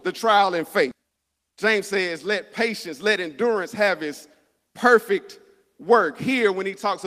the trial in faith. James says, let patience, let endurance have its perfect work. Here, when he talks